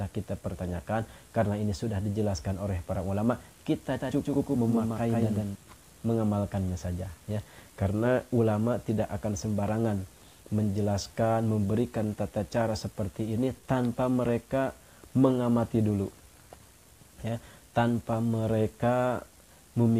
kita pertanyakan karena ini sudah dijelaskan oleh para ulama. Kita cukup memakai dan mengamalkannya saja ya karena ulama tidak akan sembarangan menjelaskan memberikan tata cara seperti ini tanpa mereka mengamati dulu ya tanpa mereka